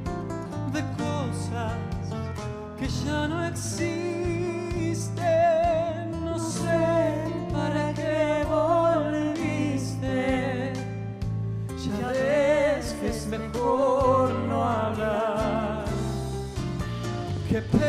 de cosas que ya no existen? No sé para qué volviste, ya ves que es mejor no hablar.